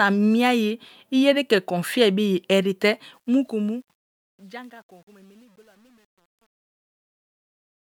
mie ayi iyen ke kon faiye be ye erite mu ku mu jonga kon kruma. in meni gbola mie me tuo tuo mo kuma sibu